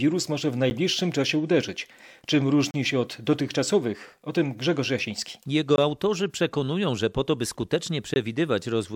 wirus może w najbliższym czasie uderzyć. Czym różni się od dotychczasowych? O tym Grzegorz Jasiński. Jego autorzy przekonują, że po to, by skutecznie przewidywać rozwój